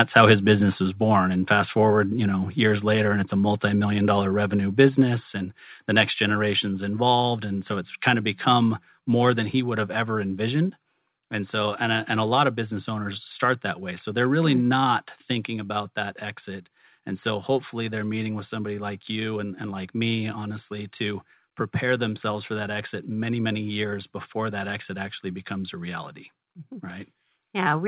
that's how his business was born. And fast forward, you know, years later, and it's a multi million dollar revenue business, and the next generation's involved. And so it's kind of become more than he would have ever envisioned. And so, and a, and a lot of business owners start that way. So they're really mm-hmm. not thinking about that exit. And so hopefully they're meeting with somebody like you and, and like me, honestly, to prepare themselves for that exit many, many years before that exit actually becomes a reality. Mm-hmm. Right. Yeah, we